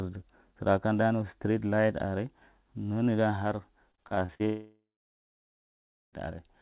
lardi sira kam umda nu street light da are nenegan harka si are